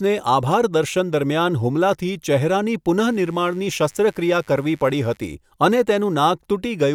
આભાર દર્શન દરમિયાન હુમલાથી ચહેરાની પુનઃનિર્માણની શસ્ત્રક્રિયા કરવી પડી હતી અને તેનું નાક તૂટી ગયું